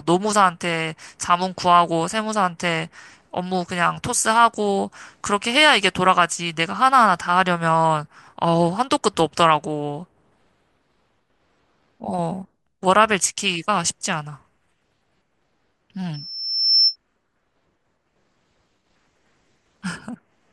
노무사한테 자문 구하고, 세무사한테 업무 그냥 토스하고, 그렇게 해야 이게 돌아가지. 내가 하나하나 다 하려면, 어우, 한도 끝도 없더라고. 어, 워라밸 지키기가 쉽지 않아. 응.